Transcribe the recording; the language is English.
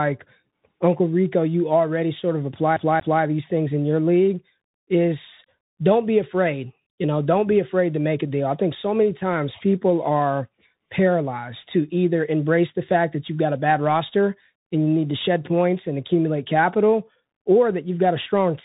like – Uncle Rico, you already sort of apply these things in your league, is don't be afraid. You know, don't be afraid to make a deal. I think so many times people are paralyzed to either embrace the fact that you've got a bad roster and you need to shed points and accumulate capital, or that you've got a strong